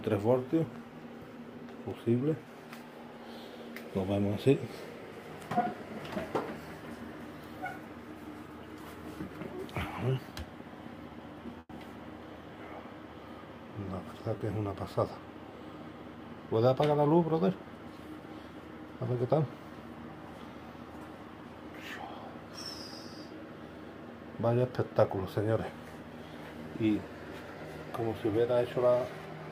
voltios Posible lo vemos así la verdad que es una pasada ¿puede apagar la luz brother? A ver qué tal. Vaya espectáculo, señores. Y como si hubiera hecho la,